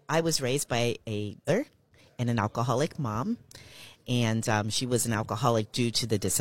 I was raised by a father and an alcoholic mom. And um, she was an alcoholic due to the